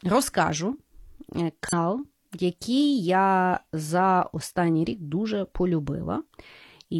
розкажу е, канал, який я за останній рік дуже полюбила. І